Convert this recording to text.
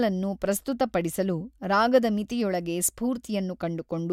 ಅನ್ನು ಪ್ರಸ್ತುತ ಪಡಿಸಲು ರಾಗದ ಮಿತಿಯೊಳಗೆ ಸ್ಫೂರ್ತಿಯನ್ನು ಕಂಡುಕೊಂಡು